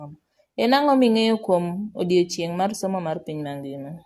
En ang'o ming'eyo kuom odiechieng' mar somo mar piny ngima?